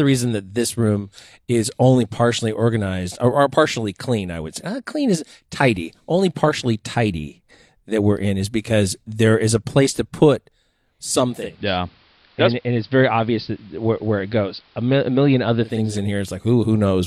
the reason that this room is only partially organized or, or partially clean, I would say. Uh, clean is tidy. Only partially tidy that we're in is because there is a place to put some things. Yeah and, and, it's very obvious where, where, it goes. A, mi- a million other things in here is like who who knows